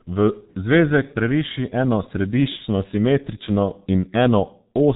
V zvezek preriši eno središčno simetrično in eno